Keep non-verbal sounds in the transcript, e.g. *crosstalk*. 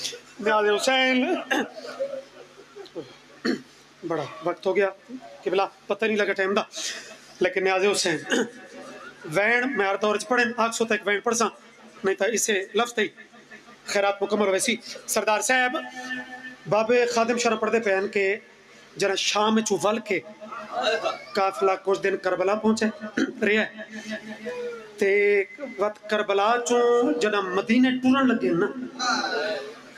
बड़ा वक्त हो गया कि भला पता नहीं लगा टाइम का लेकिन न्याज हुसैन वैन मैं दौर पढ़न आख सौ तक वैन पढ़सा नहीं तो इसे लफ्ज ही खैरात मुकम्मल वैसी सरदार साहब बाबे खादिम शरा पढ़ते पे कि जरा शाम वल के काफिला कुछ दिन करबला पहुंचे *clears throat* रहा ते वत करबला चो जरा मदीने टुरन लगे ना हाँ।